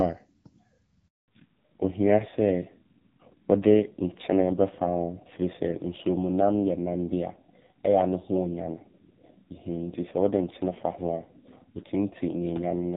a, ɔhia sɛ wode nkyene bɛfa ho. Firi sɛ, nsuomunam yɛ nam bi a, ɔyɛ a ne ho ɔnyane. Ɛhee nti sɛ wode nkyene ne fa ho a, ɔtim te nyanenyane